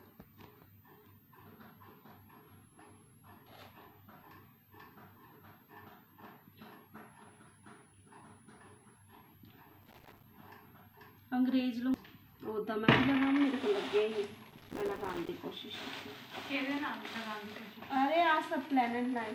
अंग्रेज लोग वो दमा लगा मेरे को लग गया ही मैं लगाने की कोशिश करती अरे आज सब प्लानट